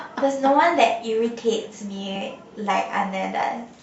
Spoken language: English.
there's no one that irritates me like Aneda